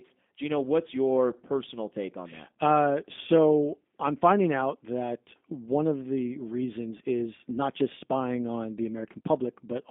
Geno, what's your personal take on that? Uh, so I'm finding out that one of the reasons is not just spying on the American public, but